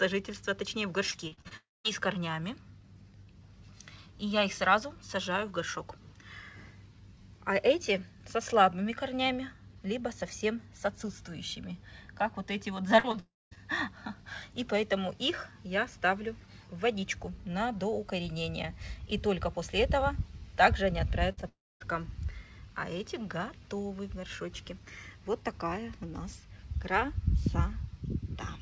жительства, точнее в горшки. Они с корнями. И я их сразу сажаю в горшок. А эти со слабыми корнями либо совсем с отсутствующими, как вот эти вот зародыши. И поэтому их я ставлю в водичку на доукоренение. И только после этого также они отправятся горшкам. А эти готовы в горшочке. Вот такая у нас красота.